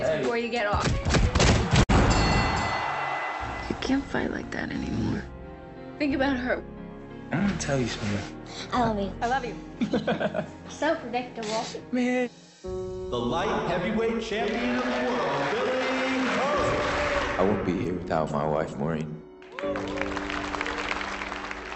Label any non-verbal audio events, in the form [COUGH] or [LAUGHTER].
hey. before you get off. You can't fight like that anymore. Think about her. I'm gonna tell you something. I love you. I love you. [LAUGHS] so predictable. Man. The light heavyweight champion of the world, I wouldn't be here without my wife, Maureen.